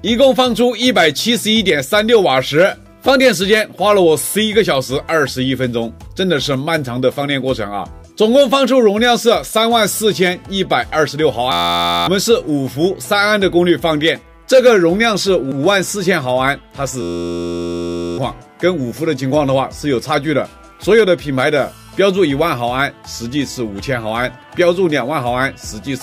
一共放出一百七十一点三六瓦时，放电时间花了我十一个小时二十一分钟。真的是漫长的放电过程啊！总共放出容量是三万四千一百二十六毫安，们是五伏三安的功率放电，这个容量是五万四千毫安，它是况，跟五伏的情况的话是有差距的。所有的品牌的标注一万毫安，实际是五千毫安；标注两万毫安，实际